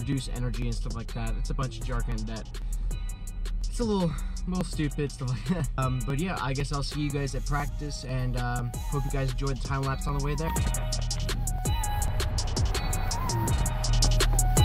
reduce energy and stuff like that. It's a bunch of jargon that it's a little little stupid stuff like that. Um, but yeah, I guess I'll see you guys at practice and um, hope you guys enjoyed the time lapse on the way there.